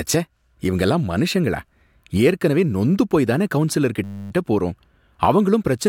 அடச்சே! இவங்கெல்லாம் மனுஷங்களா! ஏற்கனவே நொந்து போய் தானே கவுன்சிலர் கிட்ட போறோம், அவங்களும் பிரச்சனைக்கு